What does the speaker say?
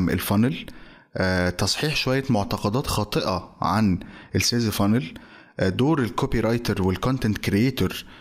الفانل آه، تصحيح شوية معتقدات خاطئة عن السيلز فانل آه، دور الكوبي رايتر والكونتنت كريتور